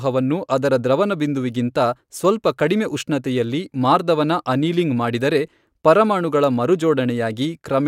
ಅದರ ದ್ರವನ ಬಿಂದುವಿಗಿಂತ ಸ್ವಲ್ಪ ಕಡಿಮೆ ಉಷ್ೞತೆಯಲ್ಲಿ ಮಾರ್ದವನ ಅನೀಲಿಂಗ್ ಮಾಡಿದರೆ ಪರಮಾಣುಗಳ ಮರುಜೋಡಣೆಯಾಗಿ ಕ್ರಮೇಣ